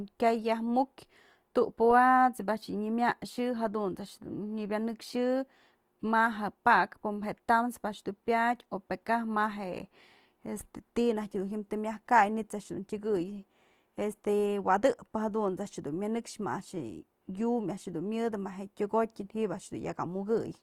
kyay yaj mukyë, tu'u pawat's bi'i a'ax nyëmaxyë jadunt's a'ax dun nyëpanëkxyë ma je'e pakpë je'e tamspë a'ax dun pyadyë pë ka ma je'e este ti'i naj dun ji'im të myaj kay, manytë a'ax dun tyëkëy este wa'adëp'pë jadunt's a'ax dun myënëkxë ma a'axjë yum dun myëdë ma je'e tyokotyë ji'ib a'ax yak amukëy.